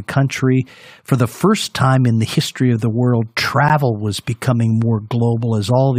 country. For the first time in the history of the world, travel was becoming more global as all